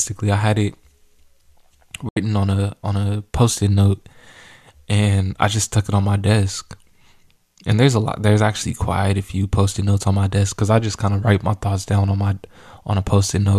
I had it written on a on a post-it note, and I just stuck it on my desk. And there's a lot. There's actually quite a few post-it notes on my desk because I just kind of write my thoughts down on my on a post-it note